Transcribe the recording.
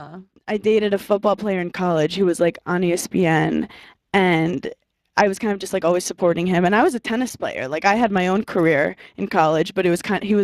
I dated a football player in college who was like on ESPN and I was kind of just like always supporting him and I was a tennis player. Like I had my own career in college, but it was kind of, he